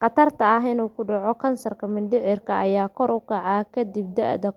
Khatarta ah inuu ku dhaco kansarka mindhicirka ayaa kor u kaca ka dib da'da